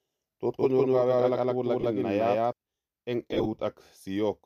Tot konyor kowek alaktugul lakini nayaat eng' euuta ak siook